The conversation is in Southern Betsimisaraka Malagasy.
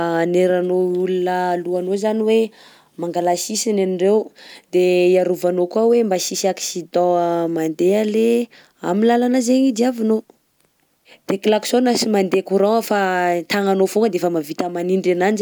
aneranao olo alohanao zany hoe mangala sisiny andreo, de hiarovanao koà hoe mba tsisy accident mandeha le amin'ny lalana zegny diavinao, de klaxon tsy mandeha courant fa tagnanao fogna de efa mahavita manindry ananjy